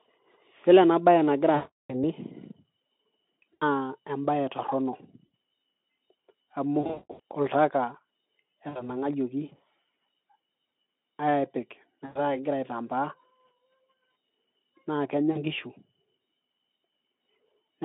Iyiolo ena baye nagira tene naa embaye torono amu oltaka etanang'ayioki aapik metaa egira aitambaa naake enya nkishu,